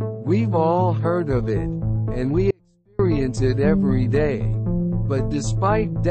We've all heard of it, and we experience it every day. But despite